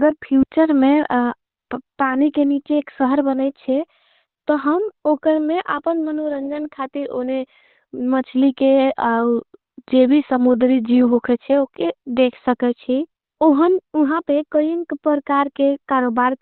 अगर फ्यूचर में पानी के नीचे एक सहर बनाईच्छे। तो हम उकर में आपन मनूरंजन खातीर उन्हे। मछली के जेवी समोधरी जीव होकेछे उके देख। सकेछी उहाँ उहाँ पे कईन परकार के कारोबार।